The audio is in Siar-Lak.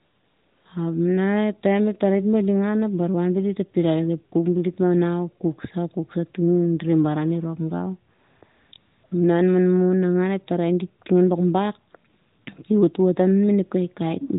Ap nah kai tarai dit maling han ap bar wan bel dit apilai lik ep kuk bel dit manau. kuk sah, kuk sah tuk ting toh baran i rop gau. Tarai bakbak dit ki wotwot main ep kaikai ap ep